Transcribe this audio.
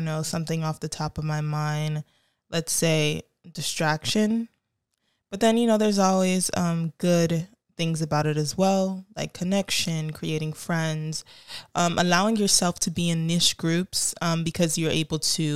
know, something off the top of my mind, let's say distraction. But then, you know, there's always um, good things about it as well, like connection, creating friends, um, allowing yourself to be in niche groups um, because you're able to